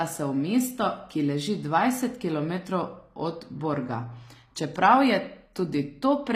se v mesto, ki leži dvajset kilometrov od Borga, čeprav je tudi to